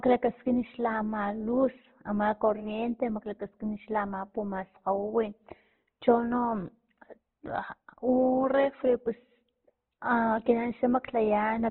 maklakaskin ama luz, ama corriente, maklakaskin xla ama pumaskgawiwin chono refri pus akinan xa maklaya nak